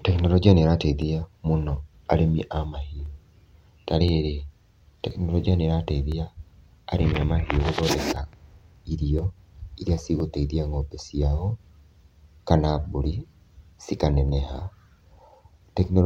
Tekinoronjia nĩ ĩrateithia mũno arĩmi a mahiũ, ta rĩrĩ, tekinoronjia nĩ ĩrateithia arĩmi a mahiũ gũthondeka irio iria cigũteithia ng'ombe ciao kana mbũri cikaneneha.